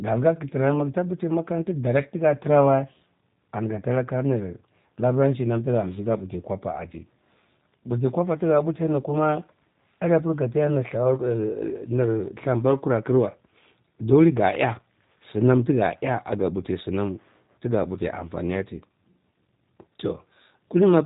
ganga kitir ni ma, magadi puti makarante direct namti ga tireweh ani ga tarar nir leburanchi nawn tiga mizi ahga puti kwapa ati, puti kwapa nam tiga putini kuma adi apir ga nir sambar kurwa, dunga nyah sinam tiga nyah aga puti sinam tiga puti anfani ati. Toh kubini mapir